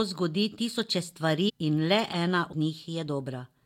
zgodi tisoče stvari, in le ena od njih je dobra.